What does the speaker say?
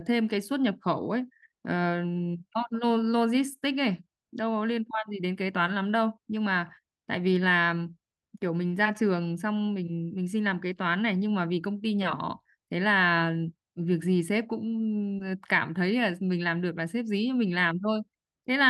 thêm cái xuất nhập khẩu ấy ờ, nó lo- logistics ấy đâu có liên quan gì đến kế toán lắm đâu nhưng mà tại vì là kiểu mình ra trường xong mình mình xin làm kế toán này nhưng mà vì công ty nhỏ thế là việc gì sếp cũng ờ, cảm thấy là mình làm được là sếp dí cho mình làm thôi thế